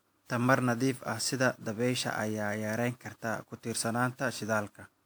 Tamar nadiif ah sida dabaysha ayaa yarayn karta ku tiirsanaanta shidaalka.